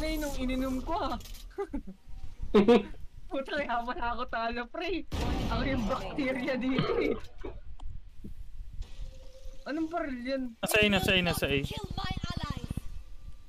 na yun nung ininom ko ah. Puta, kaya man ako talo pre. Ako yung bacteria dito eh. Anong paril yan? Nasa A, nasa A, nasa A.